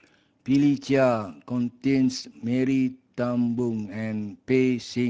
Philip Chia Constance Mary Turnbull and Phay Seng